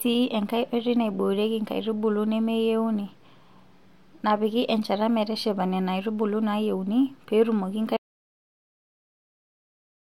sii enkae oitoi naiboorieki nkaitubulu nemeyieuni napiki enchata meteshepa Nena aitubulu naayieuni peetumoki nkaitubulu